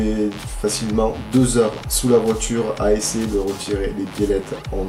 vais facilement deux heures sous la voiture à essayer de retirer les pielettes. On